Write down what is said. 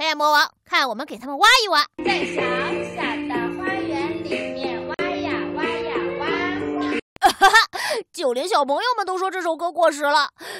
黑暗魔王，看我们给他们挖一挖。在小小的花园里面，挖呀挖呀挖。哈哈，就连小朋友们都说这首歌过时了。